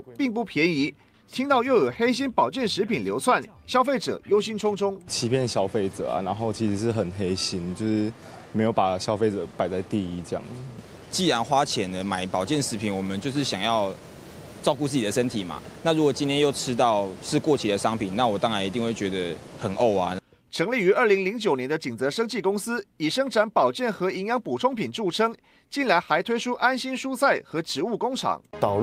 并不便宜。听到又有黑心保健食品流窜，消费者忧心忡忡。欺骗消费者啊，然后其实是很黑心，就是没有把消费者摆在第一这样。既然花钱了买保健食品，我们就是想要照顾自己的身体嘛。那如果今天又吃到是过期的商品，那我当然一定会觉得很呕啊。成立于二零零九年的景泽生技公司，以生产保健和营养补充品著称。近来还推出安心蔬菜和植物工厂。导